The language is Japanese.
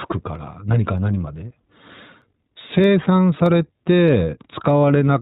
服から何から何まで生産されて使われな